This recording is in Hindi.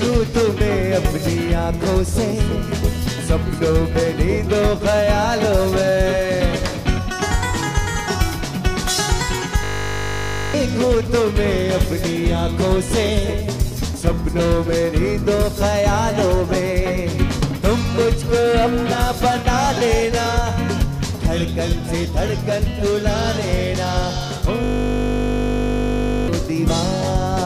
से सपनों में नींदों ख्यालों में देखो तुम्हें अपनी आंखों से सपनों में नींदों ख्यालों में तुम मुझको अपना बना लेना धड़कन से धड़कन तुला लेना ओ,